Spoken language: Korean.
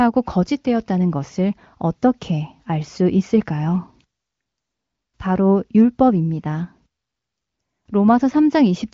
거짓되었다는 것을 어떻게 알 수 있을까요? 바로 율법입니다. 로마서 3장